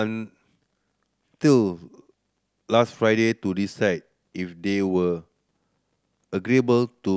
until last Friday to decide if they were agreeable to